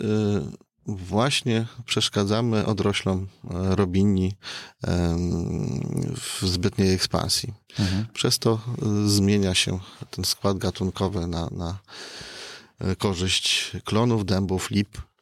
właśnie przeszkadzamy odroślom e, robinni w zbytniej ekspansji. Mhm. Przez to e, zmienia się ten skład gatunkowy na, na e, korzyść klonów, dębów, lip,